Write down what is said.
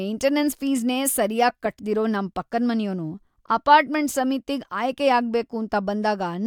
maintenance ಫೀಸ್‌ನೇ ಸರ್ಯಾಗ್‌ ಕಟ್ದಿರೋ ನಮ್‌ ಪಕ್ಕದ್ಮನೆಯೋನು ಅಪಾರ್ಟ್ಮೆಂಟ್ ಸಮಿತಿಗ್ ಆಯ್ಕೆಯಾಗ್ಬೇಕೂಂತ ಬಂದಾಗ